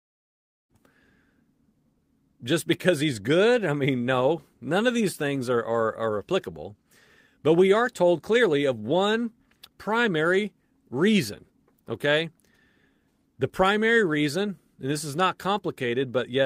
Um, just because he's good? I mean, no. None of these things are, are, are applicable. But we are told clearly of one primary reason, okay? The primary reason, and this is not complicated, but yet